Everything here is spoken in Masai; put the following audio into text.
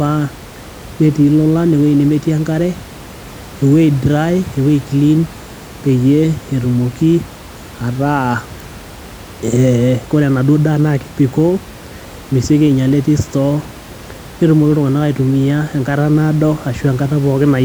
nifaa, netii lolan ewei nemetii enkare, ewei dry, ewei clean, peyie etumoki ataa koree enaduo daa na kebikoo, meseki ainyala etii store ,netumoki iltung'anak aitumia enkata naado ashua enkata pookin nayieu